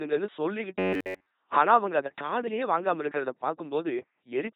இருங்கன்னு சொல்லிகிட்டே இருக்கேன், ஆனா அவங்க அதை காதுலயே வாங்காம இருக்குறத பாக்கும்போது,